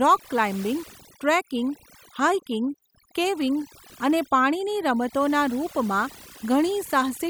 રોક climbing, trekking, hiking, caving અને પાણીની રમતોના રૂપમાં ઘણી સાહસિક